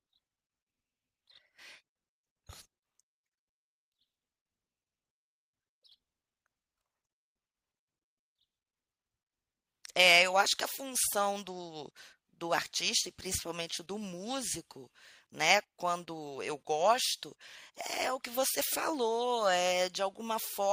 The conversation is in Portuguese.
É, eu acho que a função do, do artista e principalmente do músico, né, quando eu gosto, é o que você falou, é de alguma forma